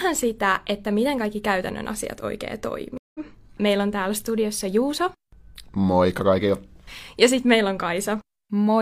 sitä, että miten kaikki käytännön asiat oikein toimii. Meillä on täällä studiossa Juuso. Moikka kaikille. Ja sitten meillä on Kaisa.